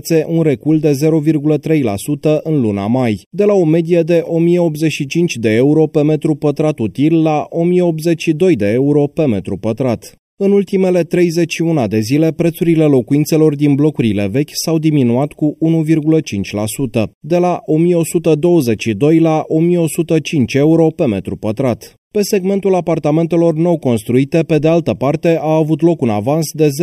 piețe un recul de 0,3% în luna mai, de la o medie de 1085 de euro pe metru pătrat util la 1082 de euro pe metru pătrat. În ultimele 31 de zile, prețurile locuințelor din blocurile vechi s-au diminuat cu 1,5%, de la 1122 la 1105 euro pe metru pătrat. Pe segmentul apartamentelor nou construite, pe de altă parte, a avut loc un avans de